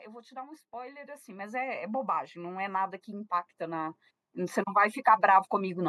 eu vou te dar um spoiler assim, mas é, é bobagem, não é nada que impacta na, você não vai ficar bravo comigo